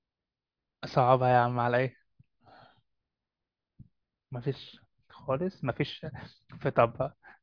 صعبه يا عم على ايه مفيش خالص مفيش في طب